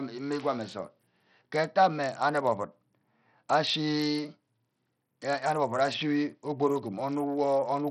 nsort mme îgwam nsort ke ntack mme aneb ovud ashi ke aneb ouud ashi ke ogborogum onor wor. ornuck